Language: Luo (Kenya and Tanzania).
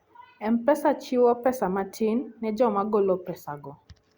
M-Pesa chiwo pesa matin ne joma golo pesago.